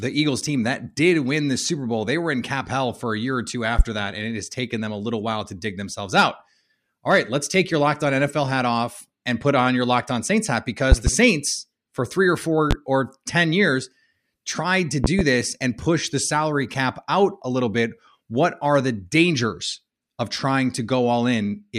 the Eagles team that did win the Super Bowl. They were in cap hell for a year or two after that, and it has taken them a little while to dig themselves out. All right, let's take your locked on NFL hat off and put on your locked on Saints hat because mm-hmm. the Saints, for three or four or 10 years, tried to do this and push the salary cap out a little bit. What are the dangers of trying to go all in